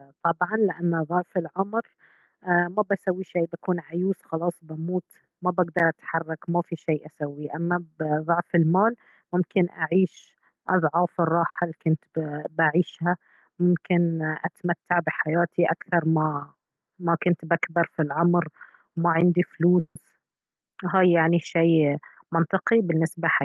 طبعا لأنه ضعف العمر ايه ما بسوي شي بكون عيوز خلاص بموت ما بقدر أتحرك ما في شي أسويه أما بضعف المال ممكن أعيش أضعاف الراحة الي كنت بعيشها ممكن أتمتع بحياتي أكثر ما كنت بكبر في العمر وما عندي فلوس هاي يعني شي منطقي بالنسبة